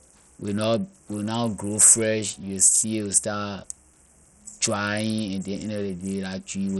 will not will na grow fresh you will see a will start drying then end of ley day la tree will